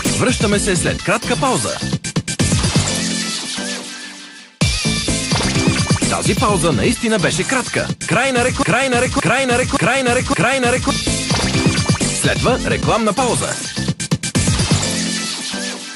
Връщаме се след кратка пауза. Тази пауза наистина беше кратка. Край на рекламите. Следва рекламна пауза.